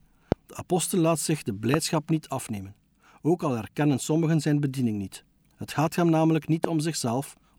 de apostel laat zich de blijdschap niet afnemen, ook al herkennen sommigen zijn bediening niet. Het gaat hem namelijk niet om zichzelf